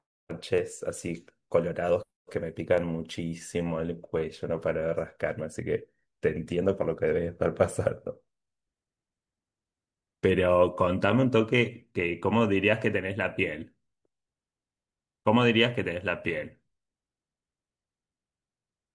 parches así colorados que me pican muchísimo el cuello, no paro de rascarme, así que te entiendo por lo que debes estar pasando. Pero contame un toque que cómo dirías que tenés la piel. ¿Cómo dirías que tenés la piel?